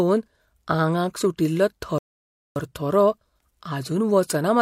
आंगाक सुटिल्लो थरथरो आजून वचना